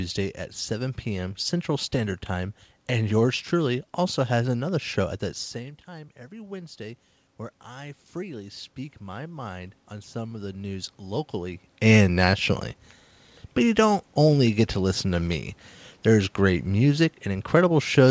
Tuesday at 7 p.m. Central Standard Time, and yours truly also has another show at that same time every Wednesday where I freely speak my mind on some of the news locally and nationally. But you don't only get to listen to me. There's great music and incredible shows